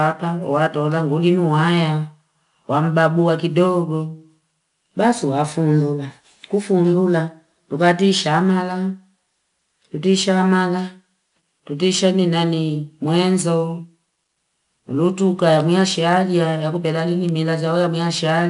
paka. Watola ngulinu haya. Wambabu wa kidogo. Basi wa fulula. Kufulula. Tuka tishamala. Tutishamala. Tutishani nani muenzo. Lutuka yamia sharia. Yakupela nini mila zaoya yamia sharia